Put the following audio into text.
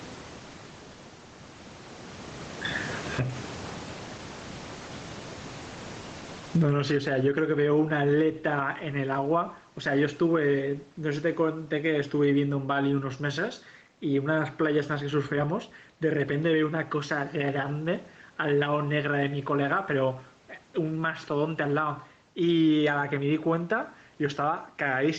No, no, sí, o sea, yo creo que veo una aleta en el agua. O sea, yo estuve, no sé si te conté que estuve viviendo en Bali unos meses y una de las playas en las que surfeamos, de repente veo una cosa grande al lado negra de mi colega, pero eh, un mastodonte al lado. Y a la que me di cuenta, yo estaba cagadísimo